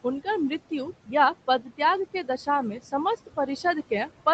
हुनकर मृत्यु या पदत्याग के दशामे समस्त परिषदकेँ पद